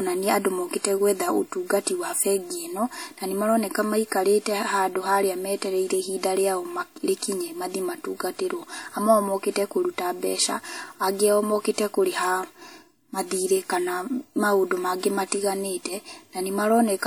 ũronania andũ mokĩte gwetha ũtungati wa bengi ĩno, na nĩ maroneka maikarĩte handũ harĩa metereire ihinda rĩao rĩkinye mathiĩ matungatĩrwo. Amwe ao mokĩte kũruta mbeca, angi ao mokĩte kũrĩha mathirĩ, kana maũndũ mangĩ matiganĩte. Na nĩ maroneka